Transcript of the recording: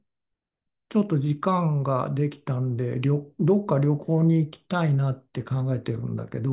ちょっと時間ができたんで、旅どっか旅行に行きたいなって考えてるんだけ